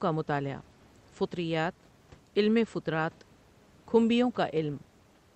کا مطالعہ، فُطریات، علمِ فُطرات، کھمبیوں کا علم،